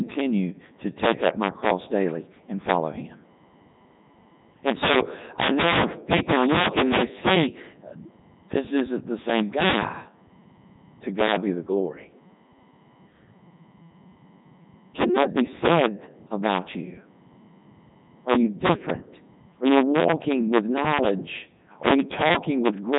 continue to take up my cross daily and follow Him. And so I know people look and they see this isn't the same guy. To God be the glory. Can that be said about you? Are you different? Are you walking with knowledge? Are you talking with